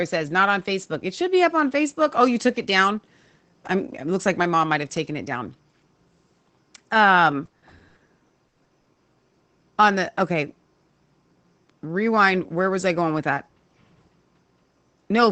says not on Facebook. It should be up on Facebook. Oh, you took it down. I'm, it looks like my mom might have taken it down. Um, on the okay, rewind. Where was I going with that? No,